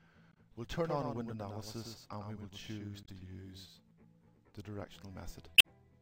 We'll turn on a wind analysis and we will choose to use the directional method.